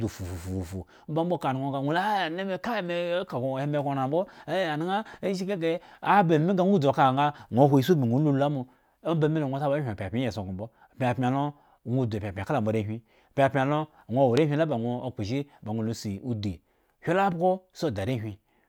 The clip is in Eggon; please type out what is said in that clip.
dzu fufufu, omba ŋha mbo ŋwo ka anonlwo nga ŋwo luha mbo ŋwo ka anoŋwo nga ŋwo lu ha anime kai aka gŋo wo he megŋoran mbo eh amaŋha ashi kekeha, aba me nga ŋwo dzuka ŋha nga ŋwo hwo isi urbin ŋwo lulu amo, omba mi lo ŋwo taba hyen pyapyan iyieson gŋo mbo, pyapyan lo ŋwo dzu pyapyan kala moarehwin, pyapyan lo ŋwo wo arehwin la ba ŋwo kpo shi? Ba ŋwo la shi odi hylabhgo si oda arehwin,